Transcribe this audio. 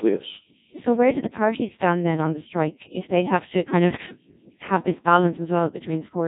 place. So where do the parties stand then on the strike if they have to kind of have this balance as well between supporting